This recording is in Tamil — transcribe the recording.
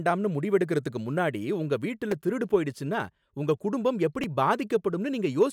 வேண்டாம்னு முடிவெடுக்குறதுக்கு முன்னாடி உங்க வீட்டுல திருடு போயிடுச்சுன்னா உங்க குடும்பம் எப்படி பாதிக்கப்படும்னு நீங்க